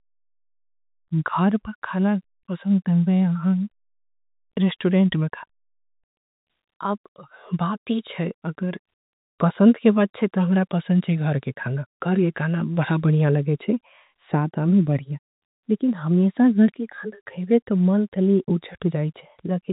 बात ई छे की अगर पसंद के बात नछे त। हमरा के पसंद हे घर के खाना घर के खाना। बड़ा बढ़िया लगे छे साथ ही स्वाद में बढ़िया। बाहर के खाना